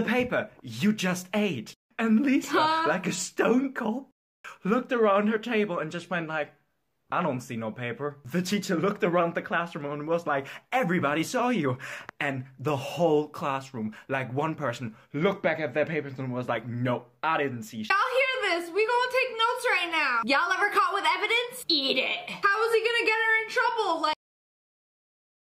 paper you just ate. And Lisa, like a stone cold, looked around her table and just went like, I don't see no paper. The teacher looked around the classroom and was like, everybody saw you. And the whole classroom, like one person, looked back at their papers and was like, no, I didn't see shit take notes right now. Y'all ever caught with evidence? Eat it. How is he gonna get her in trouble? Like,